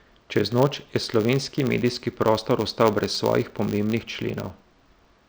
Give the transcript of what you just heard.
Čez noč je slovenski medijski prostor ostal brez svojih pomembnih členov.